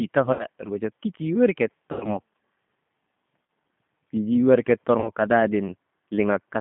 tafaya wirgu jaa kijii werket torŋok kadaadin liŋak